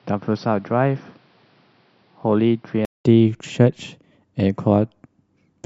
Tembusu Drive Holy Trinity Church and Corrupt